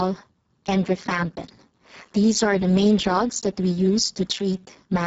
and rifampin. These are the main drugs that we use to treat